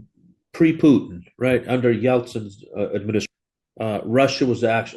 pre Putin, right, under Yeltsin's uh, administration uh, Russia was act-